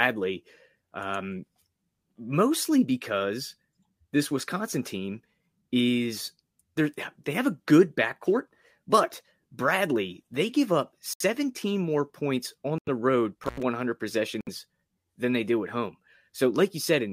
Bradley, um, mostly because this Wisconsin team is they have a good backcourt, but Bradley they give up 17 more points on the road per 100 possessions than they do at home. So, like you said, in